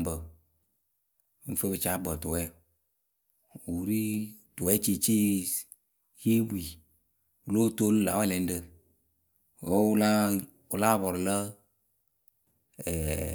ŋ fɨ pɨ caa kpǝǝtʊwɛɛ. ŋ wǝ wǝ ri tʊwɛɛceecee yée wii wǝ lóo toolu lǎ wɛlɛŋrǝ wǝ́ wǝ láa pɔrʊ lǝ ɛɛ